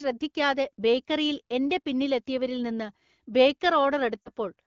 ശ്രദ്ധിക്കാതെ ബേക്കറിയിൽ എന്‍റെ പിന്നിൽ എത്തിയവരിൽ നിന്ന് ബേക്കർ ഓർഡർ എടുത്തപ്പോൾ